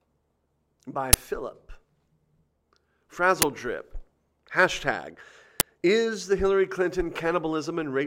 by Philip, Frazzledrip, hashtag, is the Hillary Clinton cannibalism and rape